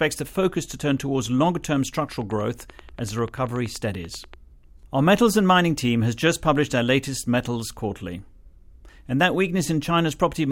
the focus to turn towards longer term structural growth as the recovery steadies. Our metals and mining team has just published our latest metals quarterly. And that weakness in China's property